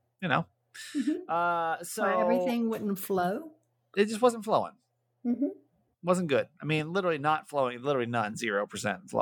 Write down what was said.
you know. Mm-hmm. Uh, so why everything wouldn't flow. It just wasn't flowing. Mm-hmm. Wasn't good. I mean, literally not flowing. Literally none, zero percent